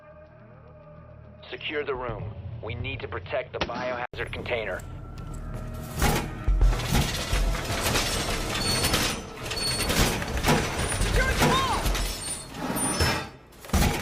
Secure the room. We need to protect the biohazard container.